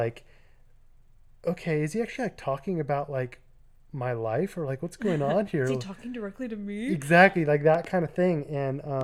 like okay is he actually like talking about like my life or like what's going on here is he talking directly to me exactly like that kind of thing and